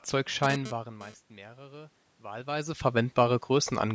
Fahrzeugschein waren meist mehrere, wahlweise verwendbare Größen